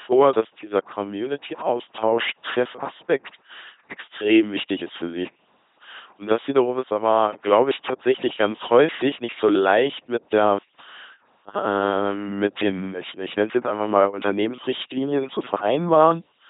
hervor, dass dieser Community-Austausch-Treff-Aspekt extrem wichtig ist für sie. Und das wiederum ist aber, glaube ich, tatsächlich ganz häufig nicht so leicht mit der äh, mit den, ich, ich nenne es jetzt einfach mal Unternehmensrichtlinien zu vereinbaren,